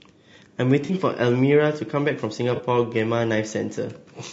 I'm waiting for Elmyra to come back from Singapore Gamma Knife Centre